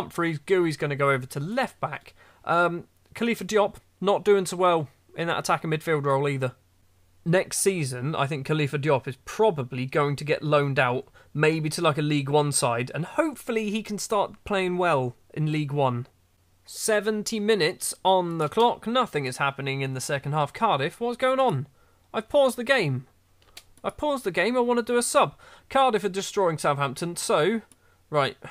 Humphreys. Gooey's going to go over to left back. Um, Khalifa Diop not doing so well in that attacking midfield role either. Next season, I think Khalifa Diop is probably going to get loaned out maybe to like a League One side, and hopefully he can start playing well in League One. 70 minutes on the clock, nothing is happening in the second half. Cardiff, what's going on? I've paused the game. I have paused the game, I want to do a sub. Cardiff are destroying Southampton, so... Right,